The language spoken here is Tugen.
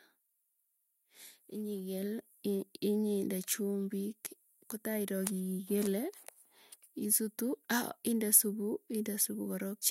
inyikel inyinde chumbik, kotai iroo kiiy kele, isutu aou indee supuu. Inde supuu korok